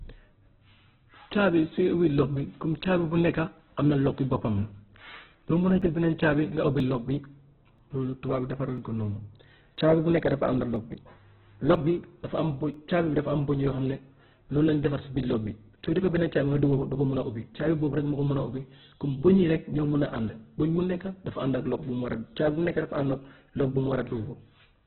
caabi yi sooy ubbi lock bi comme caabi bu nekka am na lock boppam la doo mun a jël beneen caabi nga ubbi lock bi loolu tubaab bi defaruñu ko noonu, caabi bu nekka dafa ànd ak lock bi. Lock bi dafa am bë-, caabi bi dafa am bëñ yoo xam ne noonu lay defar si biir lock bi. Soo defee beneen caabi nga dugal ko du ko mun a ubbi, caabi boobu rek moo ko mun a ubbi, comme bëñ yi rek ñoo mun a ànd, bëñ bu nekka dafa ànd ak lock bu mu war a, caabi bu nekka dafa am lock, lock bu mu war a dugg